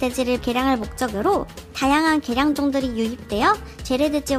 재래돼지를 개량할 목적으로 다양한 개량종들이 유입되어 재래돼지와의